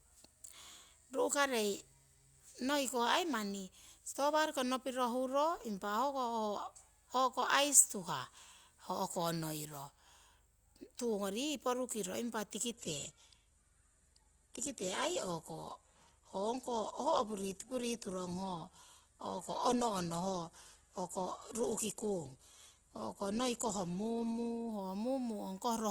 ru'karei noi ko ai manni sitowa koriko nopiro huro impa hoko ice tuhah o'konoiro tuu ngori yii porukiro impa hoko. tikite ai o'ko ho opurotipuro turong ho ono ono ho ru'kikung. Noi ko mumu, ho mumu ngongkong